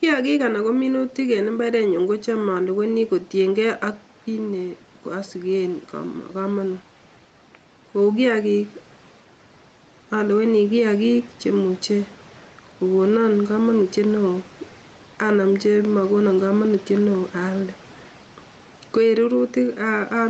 Kiyakik anan kominutik en imbarenyun kicham olewenii kotiengee ak kiit neosiken komonut, kou kiyakik olewenii kiyaik kotiyengee che imuche kokonon komonutiyet neo anam chemokonon komonutyet neo aalde, ko en rurutik